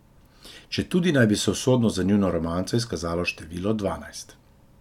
Četudi naj bi se usodno za njuno romanco izkazalo število dvanajst.